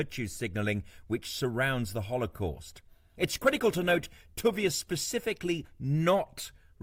virtue signalling which surrounds the Holocaust. It's critical to note Tuvia specifically not